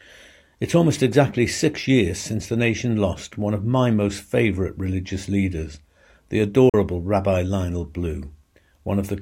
It's almost exactly six years since the nation lost one of my most favourite religious leaders, the adorable Rabbi Lionel Blue, one of the